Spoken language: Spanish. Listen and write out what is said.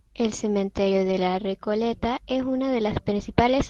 El cementerio de la Recoleta es una de las principales